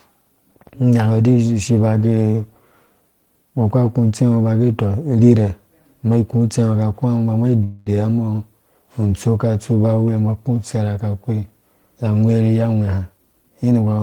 nu nyaka ungɔ di zi ushiba gɛ, umbɔ kpura ku utsɛngo ba gɛ tɔ irhirhɛ umbɔ ai iku utsengo ka kuɛ umbɔ umbɔ ai diya wa umbɔ ungo nu ntsuka, utsu bawe umbɔ aku utserha ka kwee za agwɛɛ ri iya ungwɛ ha yede ku ha kɔ